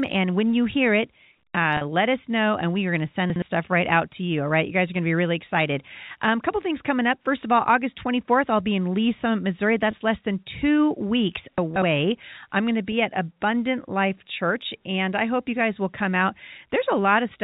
and when you hear it, uh, let us know, and we are going to send this stuff right out to you. All right, you guys are going to be really excited. A um, couple things coming up. First of all, August 24th, I'll be in Lee Summit, Missouri. That's less than two weeks away. I'm going to be at Abundant Life Church, and I hope you guys will come out. There's a lot of